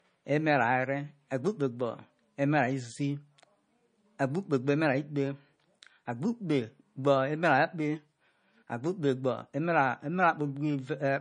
emera ere egbukpe gbo emera izi, egbukpe gbo emera ikpe, egbu kpe gbo emera ikpe, egbu kpe gbo emera kpe gbive e o